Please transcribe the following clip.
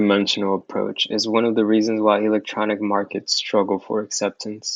one-dimensional approach is one of the reasons why electronic markets struggle for acceptance.